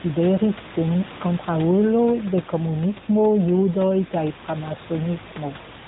konsideris sin kontraŭulo de komunismo, judoj kaj framasonismo.